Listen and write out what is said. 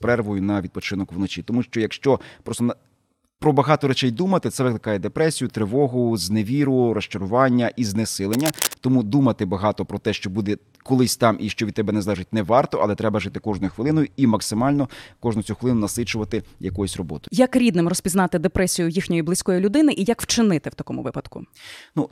перерв перервою на відпочинок вночі, тому що якщо просто про багато речей думати, це викликає депресію, тривогу, зневіру, розчарування і знесилення. Тому думати багато про те, що буде колись там і що від тебе не залежить, не варто, але треба жити кожною хвилиною і максимально кожну цю хвилину насичувати якоюсь роботою. Як рідним розпізнати депресію їхньої близької людини і як вчинити в такому випадку? Ну